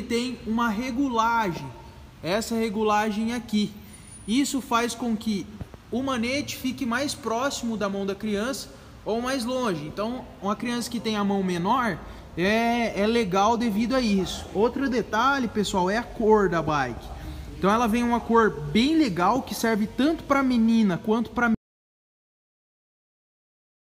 tem uma regulagem essa regulagem aqui. Isso faz com que o manete fique mais próximo da mão da criança ou mais longe. Então, uma criança que tem a mão menor é, é legal devido a isso. Outro detalhe, pessoal, é a cor da bike. Então, ela vem uma cor bem legal que serve tanto para menina quanto para